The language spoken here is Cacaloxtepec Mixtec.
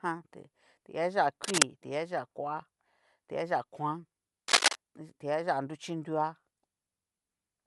Ajan tiaya kui, tiaya koa, tiaya koan, tiaya nruxhi nrua,